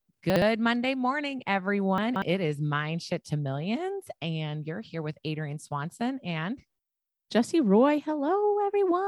Good Monday morning, everyone. It is Mind Shift to Millions, and you're here with Adrian Swanson and Jesse Roy. Hello, everyone.